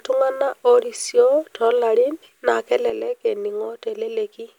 iltungana oorisio toolarin naa kelelek ening'o teleleki.